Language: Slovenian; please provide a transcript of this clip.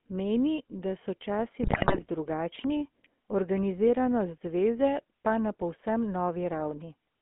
Meni, da so časi danes drugačni, organiziranost zveze pa na povsem novi ravni.